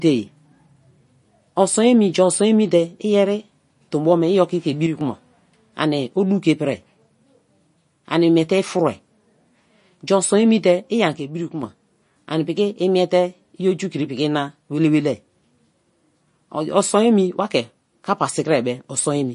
te, o-sun emi, jaa sun emi te iyeri to-mbo me i oki te ke brii kuma ani odu ke pria, ani miele ifa-rini, jaa o sun emi tei an ki biri kuma ani piki imie tei oju kri piki ina wele wele-a; o sun emi wa ke kappa sikri be o sun emi,